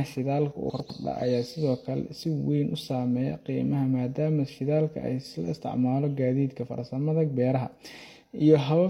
shidaalka oo kordha ayaa sidoo kale si weyn u saameeya qiimaha, maadaama shidaalka loo isticmaalo gaadiidka, farsamada beeraha, iyo hababka